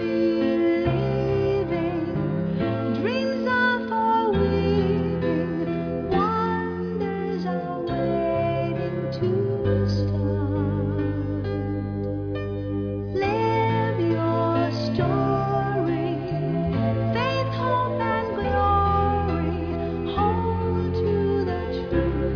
believing, dreams are for weaving, wonders are waiting to start.